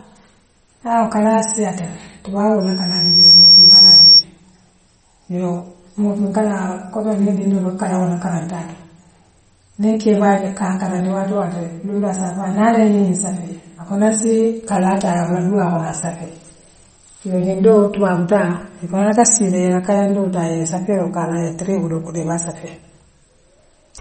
Haa kalaal siaata tubaaboo la kalaa bijee moo fiŋ kalaa bijee yoo moo fiŋ kalaa kommu ňiŋ dindiŋoo be karaŋoo na karantaati ňiŋ yee keeba je kaa karandi waatoo waati luŋdoo assaa faaye naanaŋ yee ňiŋ saferŋee ako na'assii karaŋ ke ayaa naa safeyee ňiŋ doo tubaabu taa iňonta siile yee ila kaya ndiŋoo taa yaa saferoo ka'ala aya tara ibulol koto ibaa safer.